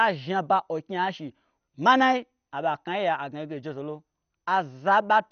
zhnaba oknyia shi manai abe aknaiya agnayi ge yi jezelo aza nɓatei